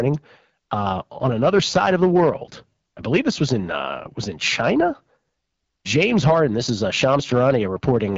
uh, on another side of the world, I believe this was in uh, was in China. James Harden, this is uh, Shams Charania reporting